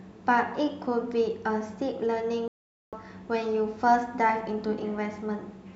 but it could be a steep learning when you first dive into investment